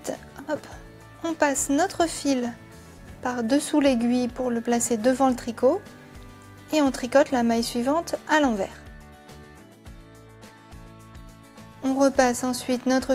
hop, on passe notre fil par dessous l'aiguille pour le placer devant le tricot et on tricote la maille suivante à l'envers. On repasse ensuite notre